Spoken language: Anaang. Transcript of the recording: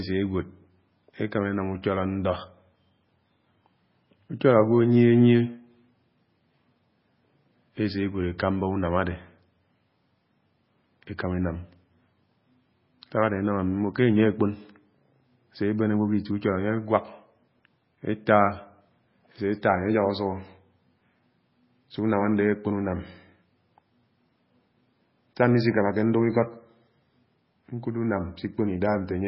agwo anyie-anyie ese enwod ekámbá unám ade ekámá enám, ntak adé anam ami mmō ké añye akpon. asébén agwo ke itie ùchólo ánye anwák, eta esè eta ánye aj̄ok asùhọ́ ùnám andé akpon unam sa nisikáráké ñdúk ikód nkúdé unám sékpón idá nté ánye